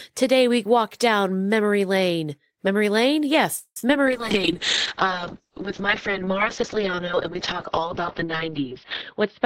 Today, we walk down memory lane. Memory lane? Yes, memory lane. Uh, with my friend Mara Siciliano, and we talk all about the 90s. What's